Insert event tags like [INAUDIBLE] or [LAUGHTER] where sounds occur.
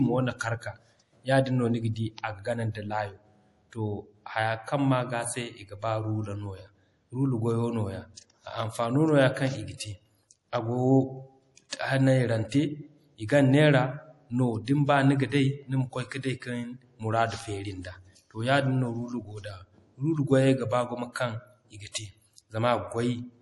mo [UNINTELLIGIBLE] yaadin no niga di aga gana nda da layo. To haya kaŋ m'a g'a se iga ba Rula nooya. Rula goyo nooya, anfano nooya kaŋ iga te. A goo neerante, i gan neera no, din b'a no niga day, nima kwaay ka day kin muraadu feeri nda. To yaadin no Rula goo da. Rula goyey ga baa gumo kaŋ iga te, zama aga goy.